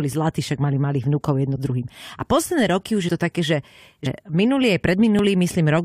boli zlatí, však mali malých vnúkov jedno druhým. A posledné roky už to také, že, že minulý aj predminulý, myslím, rok